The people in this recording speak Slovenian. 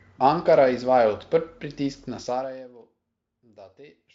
Ankara izvaja odprt pritisk na Sarajevo, da te